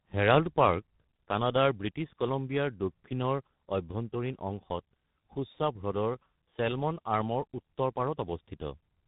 Herald Park কানাডাৰ British কলম্বিয়াৰ দক্ষিণৰ অভ্যন্তৰীণ অংশত শুশ্বাপ হ্ৰদৰ ছেলমন আৰ্মৰ উত্তৰ পাৰত অৱস্থিত।